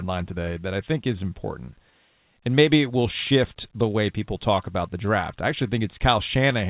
deadline today that I think is important. And maybe it will shift the way people talk about the draft. I actually think it's Kyle Shanahan